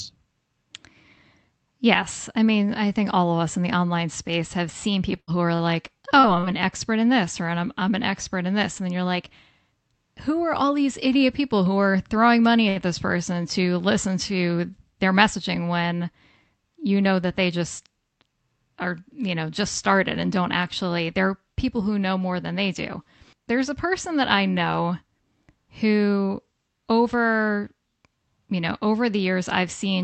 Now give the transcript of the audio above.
Yes. I mean, I think all of us in the online space have seen people who are like, oh, I'm an expert in this, or I'm, I'm an expert in this. And then you're like, who are all these idiot people who are throwing money at this person to listen to their messaging when you know that they just are, you know, just started and don't actually, they're people who know more than they do. There's a person that I know who, over you know, over the years, I've seen